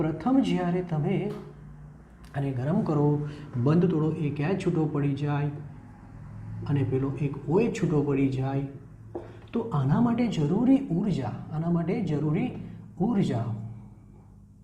પ્રથમ જ્યારે તમે આને ગરમ કરો બંધ તોડો એ એચ છૂટો પડી જાય અને પેલો એક ઓએ છૂટો પડી જાય તો આના માટે જરૂરી ઉર્જા આના માટે જરૂરી ઉર્જા